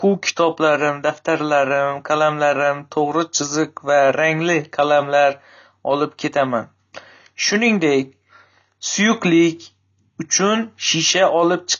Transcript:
kitoblarim, daftarlarim, qalamlarim, to'g'ri chiziq va rangli qalamlar olib ketaman. Shuningdek, suyuqlik uchun shisha olib